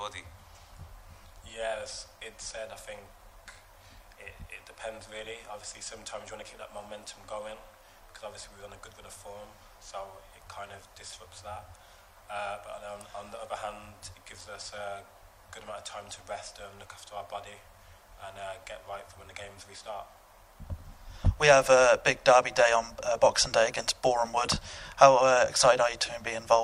body. Yes, it's, said. I think it, it depends really. Obviously, sometimes you want to keep that momentum going because obviously we were on a good run of form, so it kind of disrupts that. Uh, but on, on the other hand, it gives us a good amount of time to rest and look after our body and uh, get right for when the games restart. We have a big derby day on uh, Boxing Day against Boreham Wood. How uh, excited are you to be involved